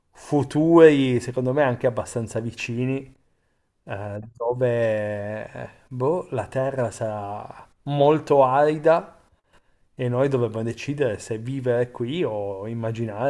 futuri, secondo me anche abbastanza vicini, eh, dove boh, la Terra sarà molto arida e noi dovevamo decidere se vivere qui o immaginare